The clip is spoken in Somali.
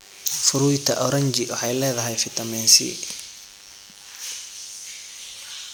Fruita oranji waxay leedahay fiitamiin C.